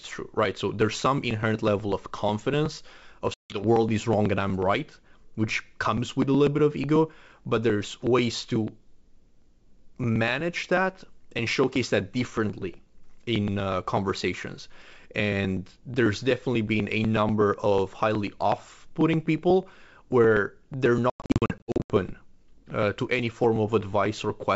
true, right? So there's some inherent level of confidence of world is wrong and I'm right, which comes with a little bit of ego, but there's ways to manage that and showcase that differently in uh, conversations. And there's definitely been a number of highly off putting people where they're not even open uh, to any form of advice or